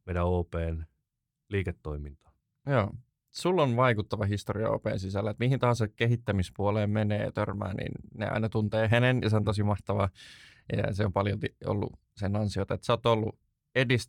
meidän OPn liiketoimintaan. Joo. Sulla on vaikuttava historia OPn sisällä, että mihin tahansa kehittämispuoleen menee ja törmää, niin ne aina tuntee hänen ja se on tosi mahtavaa. Ja se on paljon ollut sen ansiota, että sä oot ollut edistämässä